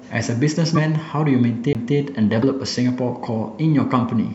as a businessman how do you maintained and develop a Singapore core in your company